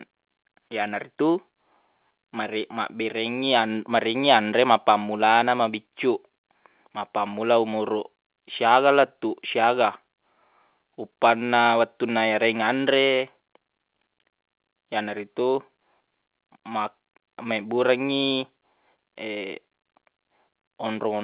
yanaritu mare- mabberengngi marengngi anre mappammulana mabiccuq mappammula umuruq siaga lettuq siaga uppanna wettunna yareng anre yanaritu ma- mebburengngi onrong-onrong